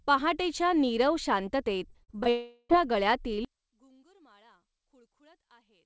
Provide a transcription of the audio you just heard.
पहाटेच्या नीरव शांततेत बैलांच्या गळ्यातील घुंगूरमाळा खुळखुळत आहेत.